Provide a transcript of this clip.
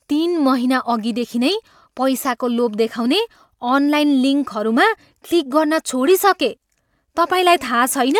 तिन महिनाअघि देखि नै पैसाको लोभ देखाउने अनलाइन लिङ्कहरूमा क्लिक गर्न छोडिसकेँ। तपाईँलाई थाहा छैन?